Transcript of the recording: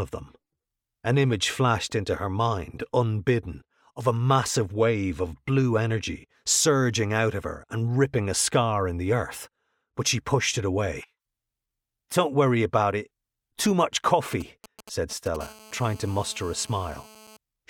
of them. An image flashed into her mind, unbidden, of a massive wave of blue energy surging out of her and ripping a scar in the earth, but she pushed it away. Don't worry about it. Too much coffee, said Stella, trying to muster a smile.